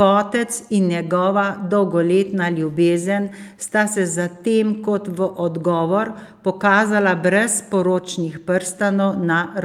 Lepotec in njegova dolgoletna ljubezen sta se zatem kot v odgovor pokazala brez poročnih prstanov na